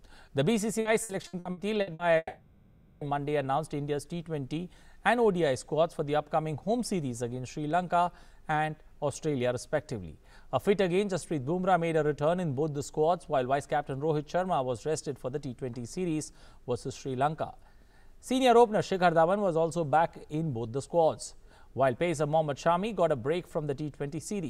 The BCCI selection committee led by Monday announced India's T20 and ODI squads for the upcoming home series against Sri Lanka and Australia respectively. A fit again, Jasprit Bumrah made a return in both the squads while vice-captain Rohit Sharma was rested for the T20 series versus Sri Lanka. Senior opener Shikhar Dhawan was also back in both the squads, while pacer Mohammad Shami got a break from the T20 series.